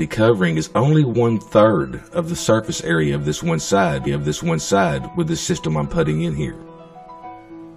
be covering is only one third of the surface area of this one side with this system I'm putting in here.